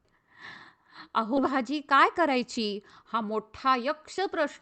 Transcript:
अहो भाजी काय करायची हा मोठा यक्ष प्रश्न